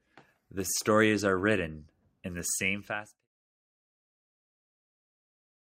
The stories are written in the same fast-paced, pun-laced prose